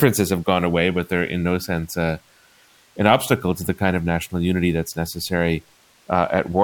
differences have gone away, but they're in no sense uh, an obstacle to the kind of national unity that's necessary at